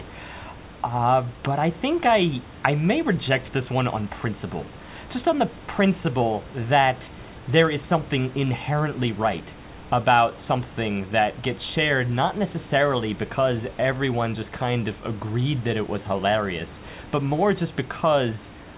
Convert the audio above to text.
Uh, but I think I I may reject this one on principle, just on the principle that there is something inherently right about something that gets shared not necessarily because everyone just kind of agreed that it was hilarious, but more just because